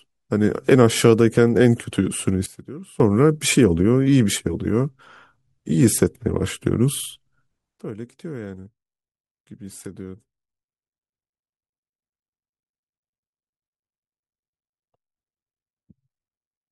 Hani en aşağıdayken en kötüsünü hissediyoruz. Sonra bir şey oluyor, iyi bir şey oluyor. İyi hissetmeye başlıyoruz. Böyle gidiyor yani gibi hissediyorum.